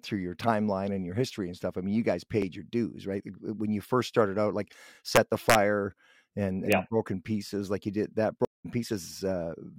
through your timeline and your history and stuff i mean you guys paid your dues right when you first started out like set the fire and, and yeah. broken pieces like you did that broken pieces uh,